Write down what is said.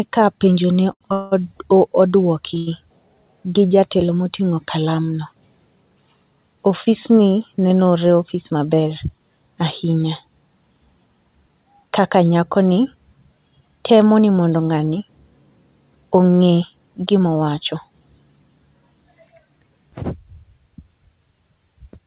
ka penjo ne oduoko gi jatelo moting'o kalamno. Ofis ni nenore ofis maber ahinya kaka nyako ni temo ni mondo ng'ani ong'e gimowacho